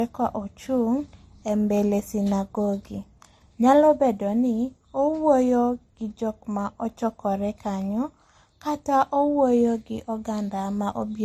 ka ochung' e mbele sinagogi. Nyalo bedo ni owuoyo gi jok ma ochokore kanyo, kata owuoyo gi oganda ma obiro